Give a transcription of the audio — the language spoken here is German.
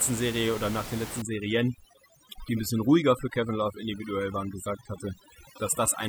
Serie oder nach den letzten Serien, die ein bisschen ruhiger für Kevin Love individuell waren, gesagt hatte, dass das einer